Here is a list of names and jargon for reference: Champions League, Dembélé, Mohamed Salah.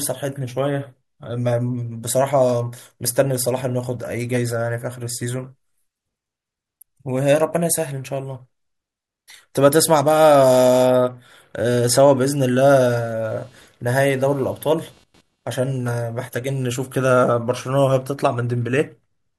صحتني شويه ما- بصراحه مستني صلاح انه ياخد اي جايزه يعني في اخر السيزون وربنا يسهل ان شاء الله تبقى تسمع بقى آه، سوا باذن الله آه، نهائي دوري الابطال عشان آه، محتاجين نشوف كده برشلونه وهي بتطلع من ديمبلي